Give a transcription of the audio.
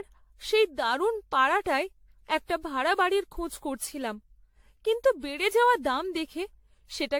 সেই দারুণ পাড়াটায় একটা ভাড়া বাড়ির খোঁজ করছিলাম, কিন্তু বেড়ে যাওয়া দাম দেখে সেটাকে